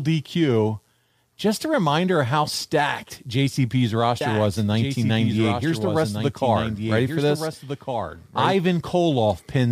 DQ. Just a reminder how stacked JCP's roster was in 1998. Here's the rest of the card. Ready for this? Ivan Koloff pins